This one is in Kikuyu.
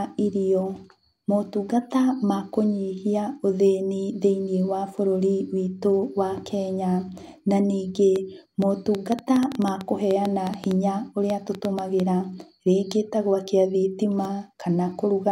irio, motungata ma kũnyihia ũthĩni thĩiniĩ wa bũrũri witũ wa Kenya, na ningĩ motungata ma kũheana hinya ũrĩa tũtũmagĩra rĩngĩ ta gwakia thitima kana kũruga